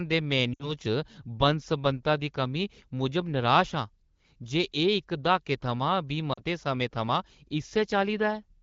दे menu च बन्न-सबन्नता दी कमी मूजब नराश आं ते एह् इक द्हाके थमां बी मते समें थमां इस्सै चाल्ली दा ऐ।